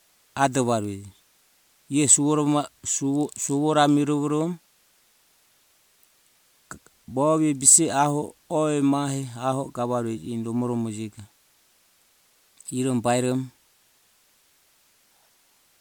adovarueje ie suvorovoramirovoromo bovie bise e oe mahe aho o mamiromo gavarueje eni jego